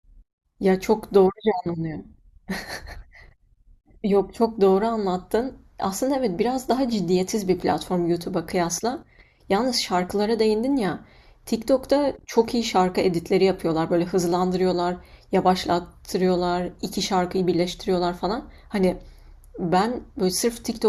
Ya çok doğru canlanıyor. Yok çok doğru anlattın. Aslında evet biraz daha ciddiyetsiz bir platform YouTube'a kıyasla. Yalnız şarkılara değindin ya. TikTok'ta çok iyi şarkı editleri yapıyorlar. Böyle hızlandırıyorlar, yavaşlattırıyorlar, iki şarkıyı birleştiriyorlar falan. Hani ben böyle sırf